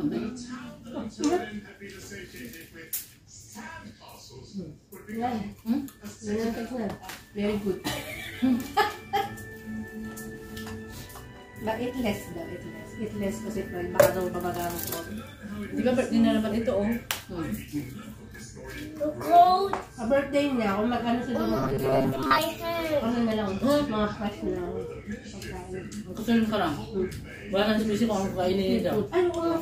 ano. Hmm? Very good. But it less daw, it less. It less kasi fried. Baka daw babagaran ko. Di ba, hindi na naman ito, oh. Hmm. To clothes. A birthday niya, kung mag-ano sa doon magbigay Oh, to my hand. Ano na lang, mga cash na lang. Pagkain. Kusunin ka lang. Wala nang si Pisi kung ano niya daw. Ano